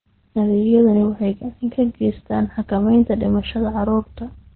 Adeegyadani waxay gacan ka geystaan ??xakamaynta dhimashada carruurta.